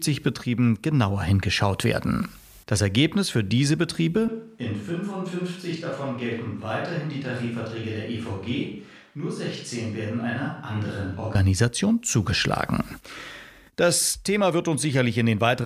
Betrieben genauer hingeschaut werden. Das Ergebnis für diese Betriebe? In 55 davon gelten weiterhin die Tarifverträge der EVG, nur 16 werden einer anderen Organisation zugeschlagen. Das Thema wird uns sicherlich in den weiteren